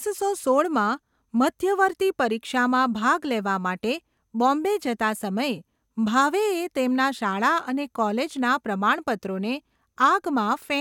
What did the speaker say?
સોળમાં, મધ્યવર્તી પરીક્ષામાં ભાગ લેવા માટે બોમ્બે જતા સમયે, ભાવેએ તેમના શાળા અને કોલેજના પ્રમાણપત્રોને આગમાં